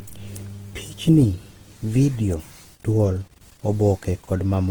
Pichni, vidio, dwol, oboke kod